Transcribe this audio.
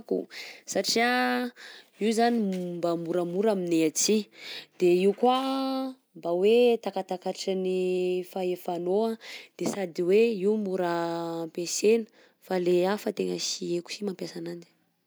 haiko satria io zany no mba moramora aminay aty, de io koa anh mba hoe takatakatry ny fahefanao anh de sady hoe io mora ampiasaina, fa lay hafa tegna sy haiko si mampiasa ananjy.